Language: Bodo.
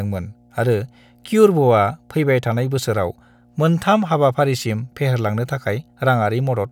हादोंमोन आरो क्यूर्भ'आ फैबाय थानाय बोसोराव मोन्थाम हाबाफारिसिम फेहेरलांनो थाखाय रांआरि मदद